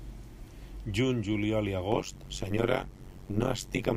Juny, juliol i agost, senyora, no estic